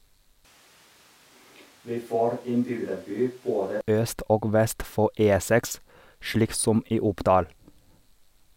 Vi får en bygdeby både øst og vest for E6, slik som i Oppdal.